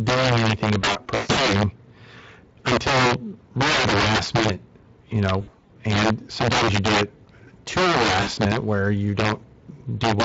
doing anything about preparing until really the last minute, you know, and sometimes you do it too last minute where you don't do